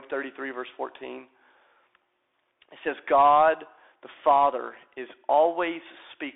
33, verse 14. It says, God the Father is always speaking,